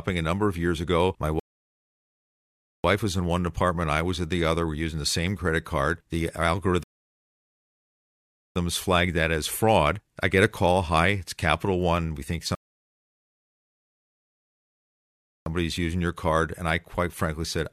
a number of years ago. My wife was in one department, I was at the other. We're using the same credit card. The algorithms flagged that as fraud. I get a call, hi, it's Capital One. We think somebody's using your card. And I quite frankly said,